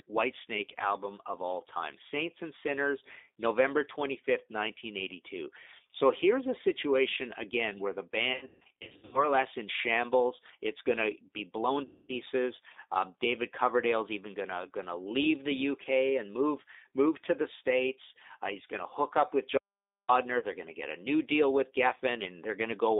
Whitesnake album of all time, Saints and Sinners, November twenty fifth, nineteen eighty two. So here's a situation again where the band is more or less in shambles. It's going to be blown pieces. Uh, David Coverdale's even gonna gonna leave the UK and move move to the states. Uh, he's going to hook up with John Kolodner. They're going to get a new deal with Geffen, and they're going to go